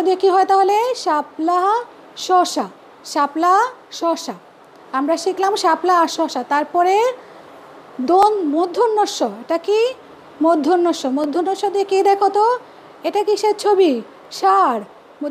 দিয়ে কী হয় তাহলে শাপলা শশা শাপলা শশা আমরা শিখলাম শাপলা আর শশা তারপরে দোন মধ্যন্যস্য এটা কি মধ্যন্যস্য মধ্যন্যস্য দিয়ে কী দেখো তো এটা কিসের ছবি সার